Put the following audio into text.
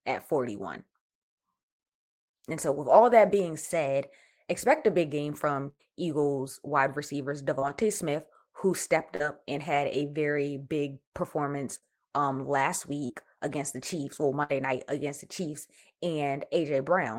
at 41. And so, with all that being said, expect a big game from Eagles wide receivers DeVonta Smith, who stepped up and had a very big performance um, last week against the Chiefs, well, Monday night against the Chiefs, and AJ Brown,